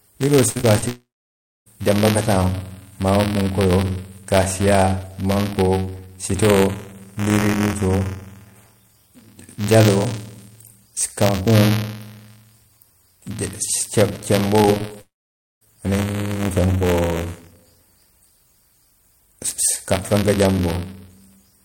Yiroo siifaa janbakataŋo, maamakunkoyoo, kaasiyaa, mankoo, sitoo, riiriiduutoo, jaloo, kankuŋo, kenboo, aniŋ fenkoo, fenke janboo